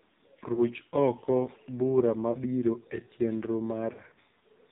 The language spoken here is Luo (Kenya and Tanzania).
Ruch oko bura mabiro e chenro mara